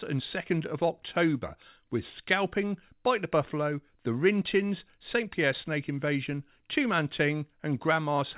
and 2nd of October, with Scalping, Bite the Buffalo, The Rintins, St. Pierre Snake Invasion, Two Man Ting, and Grandma's